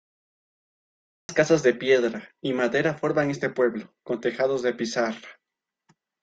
casas de piedra y madera forman este pueblo, con tejados de pizarra.